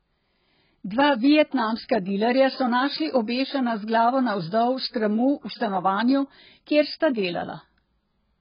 Dva vietnamska dilerja so našli obešena z glavo navzdol s tramu v stanovanju, kjer sta delala.